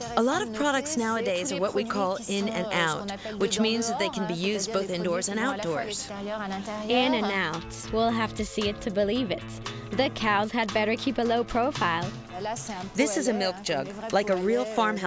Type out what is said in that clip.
A lot of products nowadays are what we call in and out, which means that they can be used both indoors and outdoors. In and out. We'll have to see it to believe it. The cows had better keep a low profile. This is a milk jug, like a real farmhouse